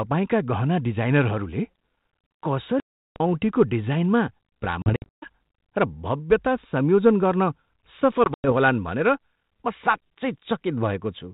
तपाईँका गहना डिजाइनरहरूले कसरी औँठीको डिजाइनमा प्रामाणिकता र भव्यता संयोजन गर्न सफल भए होलान् भनेर म साँच्चै चकित भएको छु।